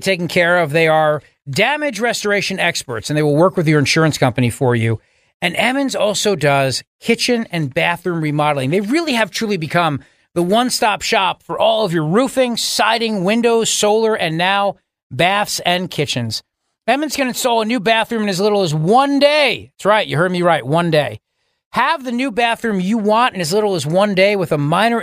taken care of. They are damage restoration experts and they will work with your insurance company for you. And Emmons also does kitchen and bathroom remodeling. They really have truly become the one stop shop for all of your roofing, siding, windows, solar, and now baths and kitchens. Emmons can install a new bathroom in as little as one day. That's right, you heard me right, one day. Have the new bathroom you want in as little as one day with a minor